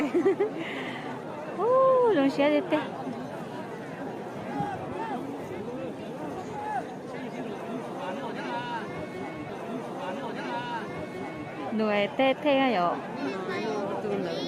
ô lông xe tê tê người tê tê yo